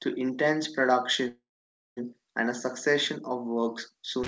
to intense production, and a succession of works soon appeared.